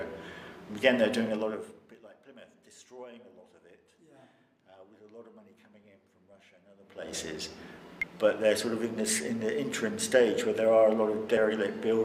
again, they're doing a lot of, a bit like Plymouth, destroying a lot of it, yeah. uh, with a lot of money coming in from Russia and other places. But they're sort of in this in the interim stage where there are a lot of derelict